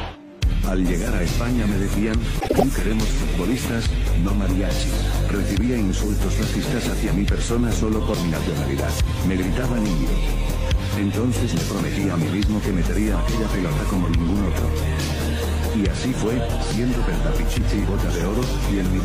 Al llegar a España me decían, aquí queremos futbolistas, no mariachi. Recibía insultos racistas hacia mi persona solo por mi nacionalidad. Me gritaban indio. Entonces me prometí a mí mismo que metería aquella pelota como ningún otro. Y así fue, siendo pichichi y bota de oro, y en mi